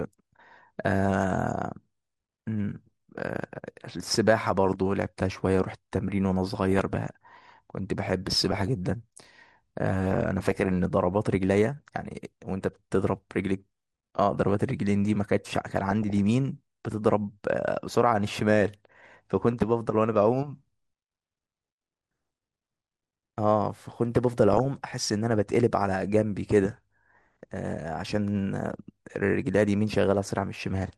آه. مم. آه. السباحة برضو لعبتها شوية رحت التمرين وانا صغير بقى كنت بحب السباحة جدا آه، انا فاكر ان ضربات رجليا يعني وانت بتضرب رجليك اه ضربات الرجلين دي ما كانتش كان عندي اليمين بتضرب آه، بسرعه عن الشمال فكنت بفضل وانا بعوم اه فكنت بفضل اعوم احس ان انا بتقلب على جنبي كده آه عشان آه، رجلي اليمين شغاله اسرع من الشمال